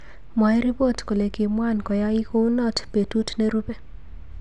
Mwaei ripot kole kimwan koyai kounot petut nerupei